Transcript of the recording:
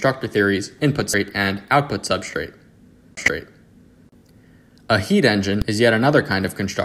constructor theories, input substrate and output substrate. A heat engine is yet another kind of